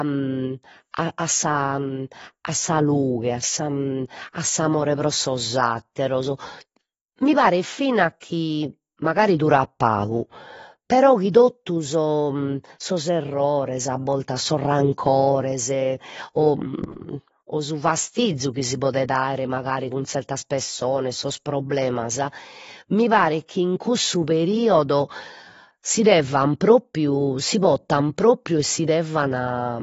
a a sa a sa lughe a sa a s'amore pro sos atteros, mi paret fina chi mancari durat pagu, però chi totu sos sos errores a boltas sos rancores o o su fastizu chi si podet aer mancari cun zertas pessones sos problemas, mi paret chi in cussu periodu si devan propriu, si potan propriu e si devan